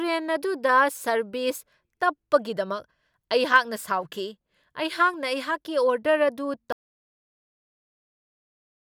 ꯑꯗꯨꯗ ꯁꯔꯕꯤꯁ ꯇꯞꯄꯒꯤꯗꯃꯛ ꯑꯩꯍꯥꯛꯅ ꯁꯥꯎꯈꯤ ꯫ ꯑꯩꯍꯥꯛꯅ ꯑꯩꯍꯥꯛꯀꯤ ꯑꯣꯔꯗꯔ ꯑꯗꯨ